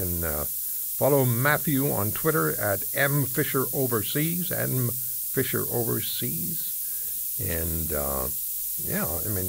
can uh, follow Matthew on Twitter at mfisheroverseas. mfisheroverseas. overseas m fisher overseas, and uh, yeah, I mean,